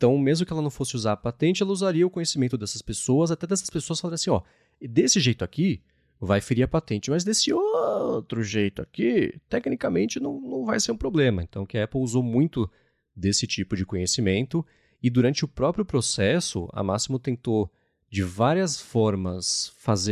então mesmo que ela não fosse usar a patente, ela usaria o conhecimento dessas pessoas, até dessas pessoas falarem assim, ó, desse jeito aqui vai ferir a patente, mas desse outro jeito aqui, tecnicamente não, não vai ser um problema. Então que a Apple usou muito desse tipo de conhecimento e durante o próprio processo, a Máximo tentou de várias formas fazer